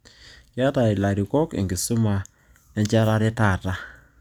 Keeta ilarikok enkisuma enchetare taata